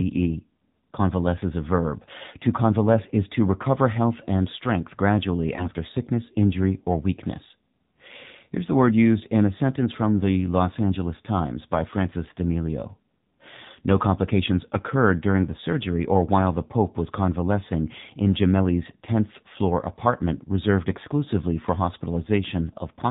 Convalesce is a verb. To convalesce is to recover health and strength gradually after sickness, injury, or weakness. Here's the word used in a sentence from the Los Angeles Times by Frances D'Emilio. No complications occurred during the surgery or while the Pope was convalescing in Gemelli's 10th floor apartment reserved exclusively for hospitalization of